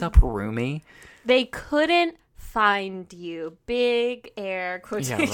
up, mm. roomie? They couldn't find you. Big air quotation.